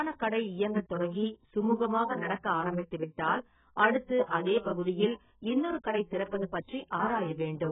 கடை இயங்கத் தொடங்கி சுமூகமாக நடக்க ஆரம்பித்துவிட்டால், அடுத்து அதே பகுதியில் இன்னொரு கடை திறப்பது பற்றி ஆராய வேண்டும்.